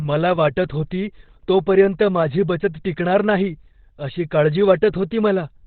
मला वाटत होती तोपर्यंत माझी बचत टिकणार नाही अशी काळजी वाटत होती मला.